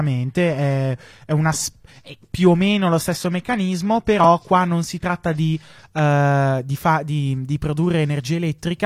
esattamente, è, è, una, è, più o meno lo stesso meccanismo, però qua non si tratta di, uh, di, fa, di, di, produrre energia elettrica,